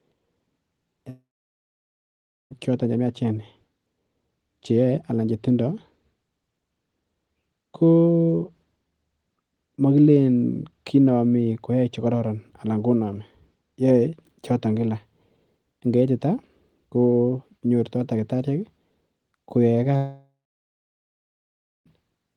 choton chemiachen cheyoe anan chetindoo ko mokilenen kinomi koyoe chekororon anan konomi yoe choton kila ngeitita kenyorto takitariek koyoe